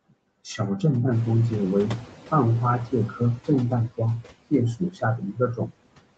小震旦光介为半花介科震旦光介属下的一个种。